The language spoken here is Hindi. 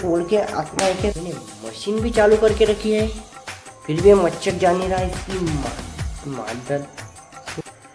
फोड़ के आत्मा के मशीन भी चालू करके रखी है फिर भी मच्छर जा नहीं रहा है इसकी मादर